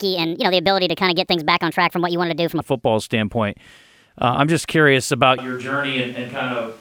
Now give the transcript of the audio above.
and, you know, the ability to kind of get things back on track from what you wanted to do from a football standpoint. Uh, I'm just curious about your journey and, and kind of